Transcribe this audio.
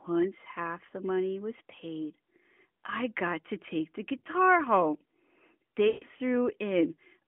Once half the money was paid, I got to take the guitar home. They threw in